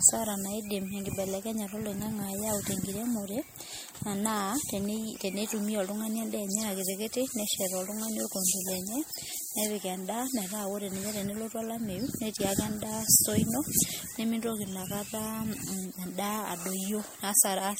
asara naidim enkibelekenyata oloingange ayau te nkiremore naa teneitumia; oltungani endaa enye akitikiti neshet oltungani orkompe lenye nepik endaa metaa tenelotu olameyu netii ake endaa store ino nemitoki inakata endaa adoyio ashu